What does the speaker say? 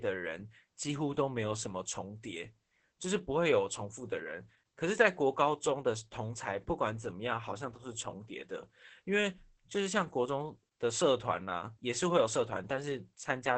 的人几乎都没有什么重叠，就是不会有重复的人。可是，在国高中的同才，不管怎么样，好像都是重叠的，因为就是像国中的社团呐，也是会有社团，但是参加